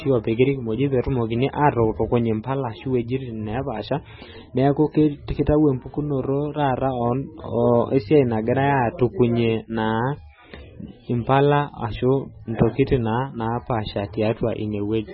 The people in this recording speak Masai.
peetumokini aatutukuny impala ashu intokiting napaasha tiatua ine wueji